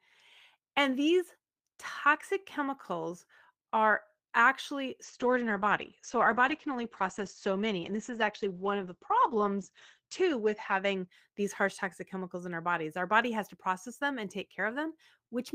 And these toxic chemicals are actually stored in our body. So our body can only process so many. And this is actually one of the problems Two, with having these harsh toxic chemicals in our bodies, our body has to process them and take care of them, which